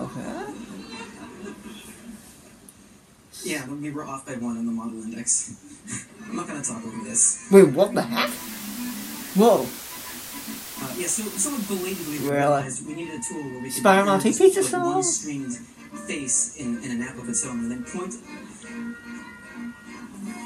Okay. Yeah, we were off by one on the model index. I'm not gonna talk over this. Wait, what the heck? Whoa. Uh, yeah, so someone belatedly really? realized we needed a tool where we could Spiral take pictures from one screen's face in, in an app of its own and then point.